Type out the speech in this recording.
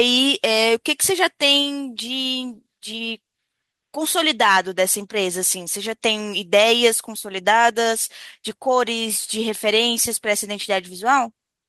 aí, é, o que que você já tem de, de consolidado dessa empresa, assim? Você já tem ideias consolidadas de cores, de referências para essa identidade visual?